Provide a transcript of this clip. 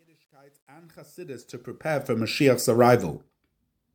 Yiddishkeit and Chassidus to prepare for Mashiach's arrival.